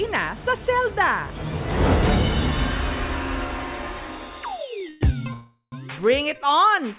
sa selda? Bring it on!